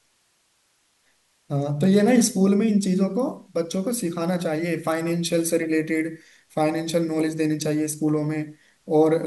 हाँ तो ये ना स्कूल में इन चीजों को बच्चों को सिखाना चाहिए फाइनेंशियल से रिलेटेड फाइनेंशियल नॉलेज देनी चाहिए स्कूलों में और